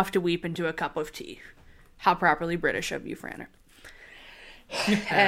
off to weep into a cup of tea. How properly British of you, Franner. Yeah.